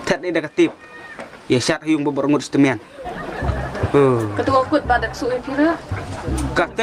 tet ini dekat tip ya syar beberapa beberungut istemian ketua kut pada suwe pira kateu